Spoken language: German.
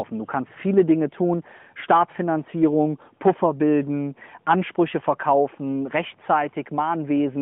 laufen. Du kannst viele Dinge tun, Startfinanzierung, Puffer bilden, Ansprüche verkaufen, rechtzeitig Mahnwesen